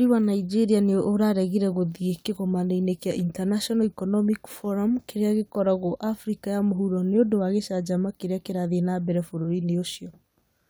Bũrũri wa Nigeria nĩ ũraregire gũthiĩ kĩgomanoinĩ kĩa International Economic Forum kĩrĩa gĩgũkorwo Abirika ya mũhuro nĩ ũndũ wa gĩcanjama kĩrĩa kĩrathiĩ na mbere bũrũri-inĩ ũcio.